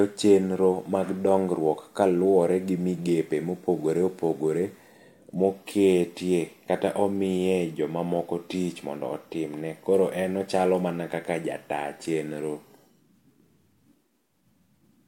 chenro mag dongruok kaluwore gi migepe mopogore opogore moketie kata omiye joma moko tich mondo otimne koro en ochalo mana kaka jata tich.